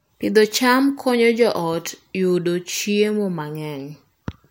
Pidho cham konyo joot yudo chiemo mang'eny